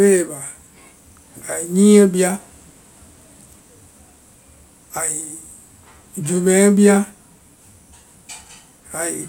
bée bá. ai nyíɛ bia, aii jumɛɛ bia aii